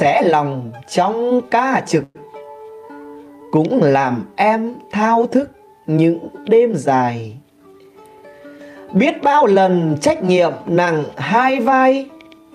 sẽ lòng trong ca trực cũng làm em thao thức những đêm dài biết bao lần trách nhiệm nặng hai vai